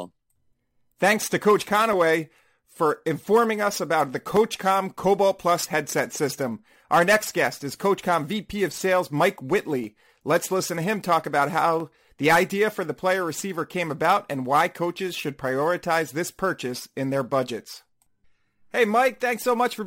Thanks to Coach Conaway for informing us about the CoachComm Cobalt Plus headset system. Our next guest is CoachComm VP of Sales Mike Whitley. Let's listen to him talk about how the idea for the player receiver came about and why coaches should prioritize this purchase in their budgets. Hey, Mike, thanks so much for